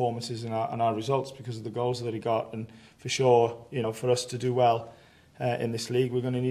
performances and our, and our results because of the goals that he got. And for sure, you know, for us to do well uh, in this league, we're going to need